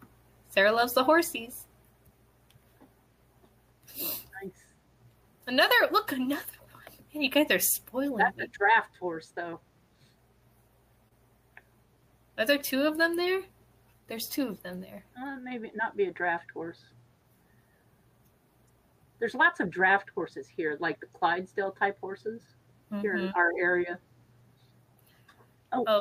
Sarah loves the horsies. Nice. Another look, another one. Man, you guys are spoiling. That's me. a draft horse, though. Are there two of them there? There's two of them there. Uh, maybe not be a draft horse. There's lots of draft horses here, like the Clydesdale type horses here mm -hmm. in mm-hmm. our area. Oh, oh